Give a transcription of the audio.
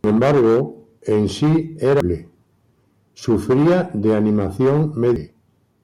embargo, en sí era "previsible", sufría de "animación mediocre"